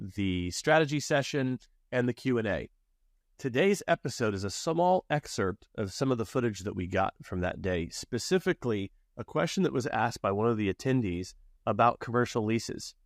the strategy session, and the Q&A. Today's episode is a small excerpt of some of the footage that we got from that day, specifically a question that was asked by one of the attendees about commercial leases.